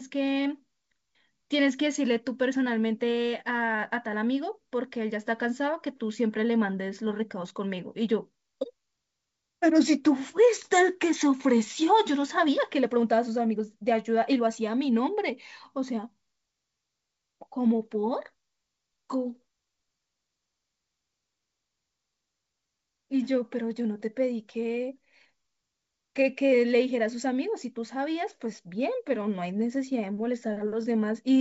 es que tienes que decirle tú personalmente a, a tal amigo porque él ya está cansado que tú siempre le mandes los recados conmigo. Y yo, pero si tú fuiste el que se ofreció, yo no sabía que le preguntaba a sus amigos de ayuda y lo hacía a mi nombre. O sea, ¿cómo por? ¿Cómo? Y yo, pero yo no te pedí que, que, que le dijera a sus amigos. Si tú sabías, pues bien, pero no hay necesidad de molestar a los demás. Y